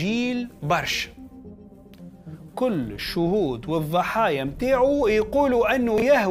برشا كل الشهود والضحايا متاعه يقولوا أنه